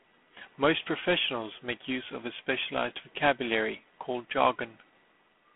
Most professionals make use of a specialised vocabulary called jargon.